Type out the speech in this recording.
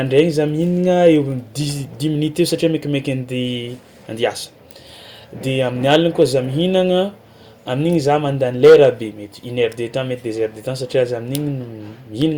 maraindrainy za mihinagna eo am'dix s- dix minutes eo satria maikimaiky andeha andeha hiasa, de amin'ny aliny kôa za mihinagna amin'igny za mandany lera be mety une heure de temps mety deux heures de temps satria mihinagna no mihinagna